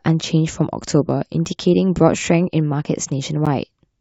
unchanged from October indicating broad strength in markets nationwide